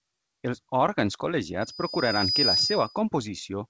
Els òrgans col·legiats procuraran que la seua composició